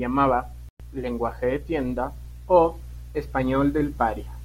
llamaba "lenguaje de tienda" o "español del paria",